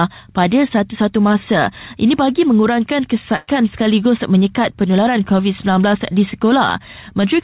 pada satu-satu masa. Ini bagi mengurangkan kesesakan sekaligus menyekat penularan COVID-19 di sekolah. Menteri